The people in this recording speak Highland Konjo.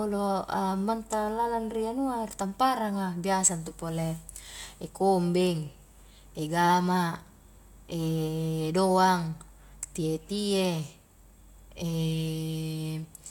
olo'-olo' ammantang lalang ri anua ri tampparang a, biasa intu pole kombeng, gama, doang, tie-tie,